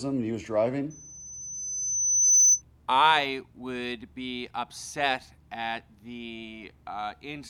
and he was driving? I would be upset at the uh,